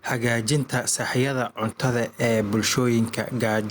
Hagaajinta sahayda cuntada ee bulshooyinka gaajadu